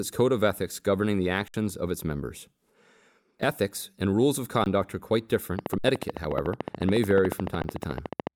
its code of ethics governing the actions of its members. Ethics and rules of conduct are quite different from etiquette, however, and may vary from time to time.